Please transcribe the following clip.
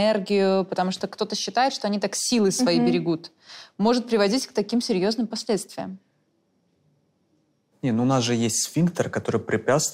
энергию, потому что кто-то считает, что они так силы свои угу. берегут, может приводить к таким серьезным последствиям. Не, ну у нас же есть сфинктер, который препятствует